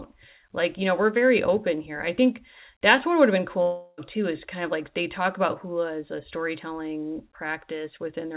Like, you know, we're very open here. I think that's what would have been cool book too, is kind of like they talk about hula as a storytelling practice within their